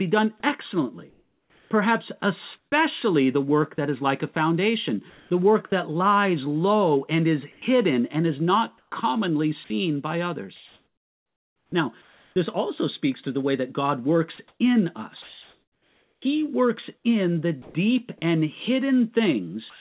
be done excellently, perhaps especially the work that is like a foundation, the work that lies low and is hidden and is not commonly seen by others. Now, this also speaks to the way that God works in us. He works in the deep and hidden things